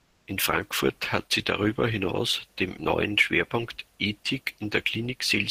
In Frankfurt hat sie darüber hinaus den neuen Schwerpunkt „Ethik in der Klinik-Seelsorge“